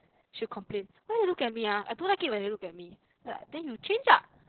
she'll complain why they look at me ah I don't like it when they look at me then I like then you change ah